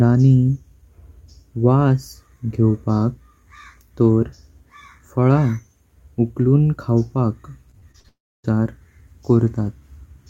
सोंडानी वास घेवपाक तोर फळा उकळून खावपाक वर करता।